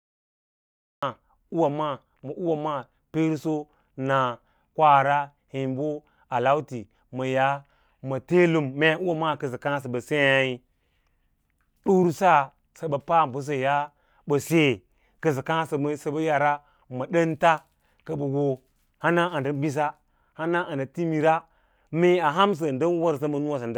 maa, ǔwǎ maa ma ǔwǎ maa pń-so, kwaꞌara hímbo na, alautī ma yaꞌa, ma teelum mee a ûwâ maa kəsə kaã sə ɓə sēěi dursa sə ɓə pa mbəsayaa, ɓə se kə sə kaã səɓə yara ma dənta kə ɓə wo hana əndə biss hana nɗə timirs meyǎǎ hansə u ndən wərsə ma nûsvâ sənda